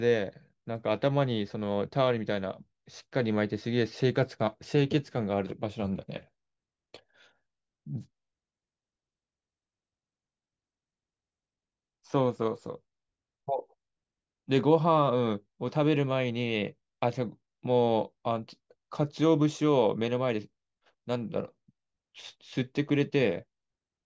で、なんか頭にそのタオルみたいな、しっかり巻いてすげえ生活感、清潔感がある場所なんだね。そうそうそう。で、ご飯、うんを食べる前に、あ、じゃあもう、あ、鰹節を目の前で、なんだろう、す吸ってくれて、